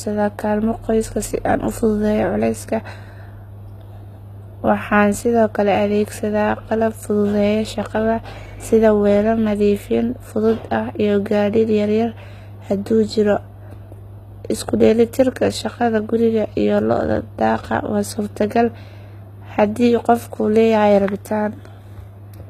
codsadaa kaalmo qoyska si aan u fududeeyo culayska. Waxaan sidoo kale adeegsadaa qalab fududeeya shaqada sida weelal nadiifin fudud ah iyo gaadiid yar yar haddii uu jiro. Isu dheelitirka shaqada guriga iyo loda daaqa waa suurtagal haddii qofku leeyahay rabitaan,